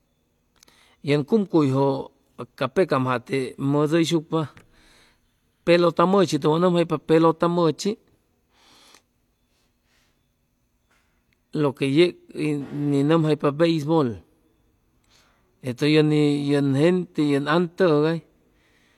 Yen cumcuyjʉ ca pecam jate mʉdʉyshucpa pelota mʉchi tʉwan nʉmjaypa pelota mʉchi lo que yeg ni nʉmjaypa beisbol entʉ ye ni yen gente yen an tʉgay